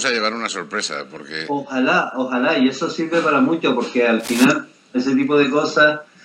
a llevar una sorpresa, porque... Ojalá, ojalá, y eso sirve para mucho, porque al final ese tipo de cosas